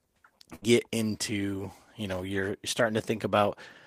of get into. You know, you're starting to think about